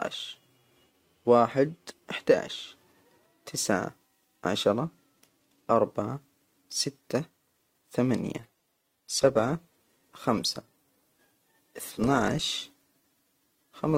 عشر، واحد، احدى عشر،. تسعة، عشرة، اربعة، ستة، ثمانية، سبعة، خمسة، اثنى عشر،